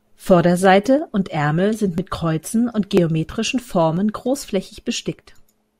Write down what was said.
Vorderseite und Ärmel sind mit Kreuzen und geometrischen Formen großflächig bestickt.